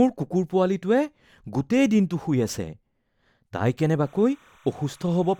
মোৰ কুকুৰ পোৱালিটোৱে গোটেই দিনটো শুই আছে। তাই কেনেবাকৈ অসুস্থ হ’ব